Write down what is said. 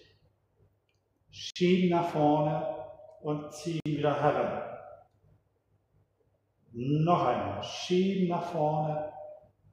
Schieben nach vorne und ziehen wieder heran. Noch einmal, schieben nach vorne